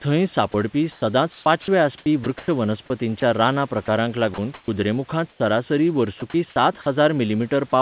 थंय सांपडपी सदांच पांचवे आसपी वृक्षवनस्पतींच्या राना प्रकारांक लागून कुद्रेमुखांत सरासरी वर्सूकी सात हजार मि.मी